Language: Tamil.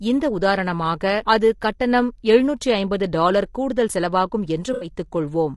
இந்த உதாரணமாக, அது கட்டணம் எழுநூற்றி ஐம்பது டாலர் கூடுதல் செலவாகும் என்று வைத்துக் கொள்வோம்.